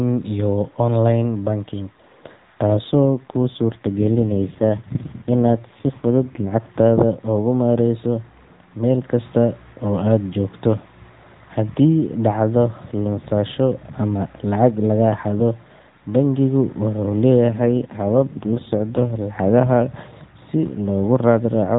iyo online banking taasoo kuu suurtagelinaysa inaad si fudud lacagtaada uga maarayso meel kasta oo aad joogto. Haddii dhacdo lunsasho ama lacag lagaa xado, bangigu wuxuu leeyahay habab la socda lacagaha si loogu raad raaco